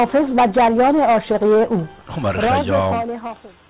حافظ و جریان عاشقی او خیام